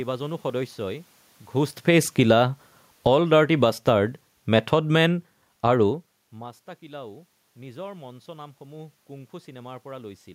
কেইবাজনো সদস্যই (Ghostface Killah, Ol'’ Dirty Bastard, Method Man আৰু মাষ্টা কিলা)ও নিজৰ মঞ্চ নামসমূহ কুংফু চিনেমাৰ পৰা লৈছিল।